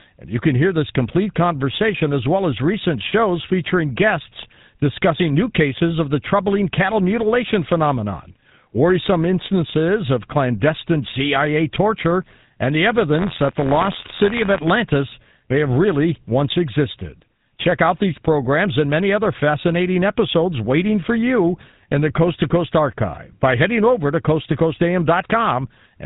and you can hear this complete conversation as well as recent shows featuring guests discussing new cases of the troubling cattle mutilation phenomenon, worrisome instances of clandestine CIA torture, and the evidence that the lost city of Atlantis may have really once existed. Check out these programs and many other fascinating episodes waiting for you in the Coast to Coast archive by heading over to coasttocoastam.com